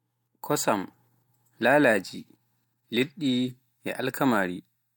Kosam, lalaaji, Liɗɗi, Alkamaari